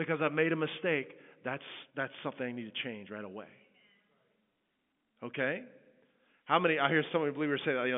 because I've made a mistake, that's, that's something I need to change right away. Okay? How many, I hear so many believers say that, you know,